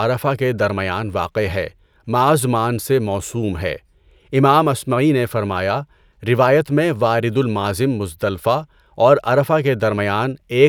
عَرَفہ کے درمیان واقع ہے مأزمان سے موسوم ہے۔ امام اصمعی نے فرمایا روایت میں وارد المازم مزدلفہ اور عرفہ کے درمیان ایک